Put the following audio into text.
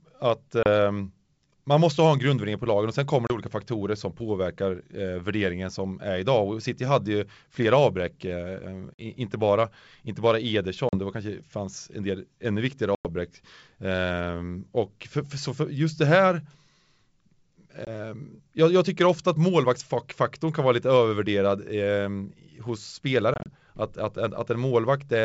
att um, man måste ha en grundvärdering på lagen och sen kommer olika faktorer som påverkar eh, värderingen som är idag. Och City hade ju flera avbräck, eh, ehm, inte, bara, inte bara Ederson, det var kanske fanns en del ännu viktigare avbräck. Eh, och för, för, för just det här ehm, jag, jag, tycker ofta att målvaktsfaktorn kan vara lite övervärderad hos spelare. Att, att, att en målvakt